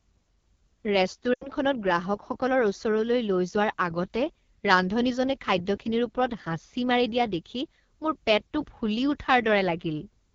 ৰেষ্টুৰেণ্টখনত গ্ৰাহকসকলৰ ওচৰলৈ লৈ যোৱাৰ আগতে ৰান্ধনীজনে খাদ্যখিনিৰ ওপৰত হাঁচি মাৰি দিয়া দেখি মোৰ পেটটো ফুলি উঠাৰ দৰে লাগিল।